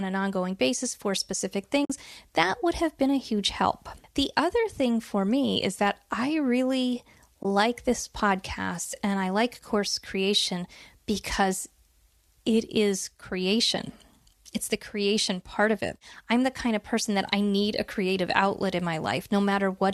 an ongoing basis for specific things, that would have been a huge help. The other thing for me is that I really like this podcast and I like course creation because it is creation. It's the creation part of it. I'm the kind of person that I need a creative outlet in my life, no matter what